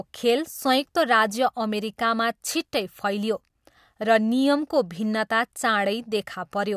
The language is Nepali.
खेल संयुक्त राज्य अमेरिकामा छिट्टै फैलियो र नियमको भिन्नता चाँडै देखा पऱ्यो।